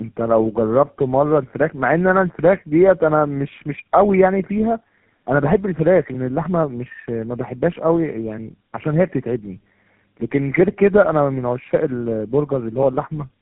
انت لو جربته مره الفراخ مع ان انا الفراخ ديت انا مش مش قوي يعني فيها انا بحب الفراخ ان اللحمه مش ما بحبهاش قوي يعني عشان هي بتتعبني لكن غير كده انا من عشاق البرجر اللي هو اللحمه